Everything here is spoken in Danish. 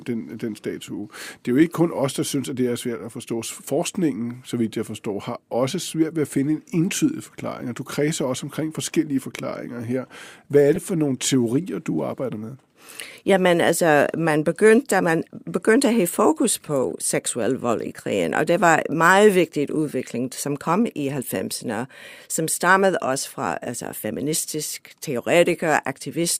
den, den statue. Det er jo ikke kun os, der synes, at det er svært at forstå. Forskningen, så vidt jeg forstår, har også svært ved at finde en entydig forklaring, og du kredser også omkring forskellige forklaringer her. Hvad er det for nogle teorier, du arbejder med? Jamen altså, man begyndte, da man begyndte at have fokus på seksuel vold i krigen, og det var en meget vigtig udvikling, som kom i 90'erne, som stammede også fra altså, feministisk teoretikere, aktivister,